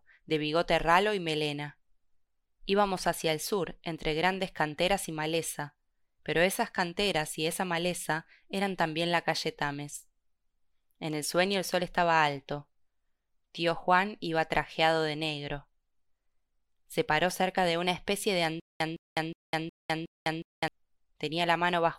de bigote ralo y melena. Íbamos hacia el sur, entre grandes canteras y maleza, pero esas canteras y esa maleza eran también la calle Tames. En el sueño el sol estaba alto. Tío Juan iba trajeado de negro. Se paró cerca de una especie de Tenía la mano bajo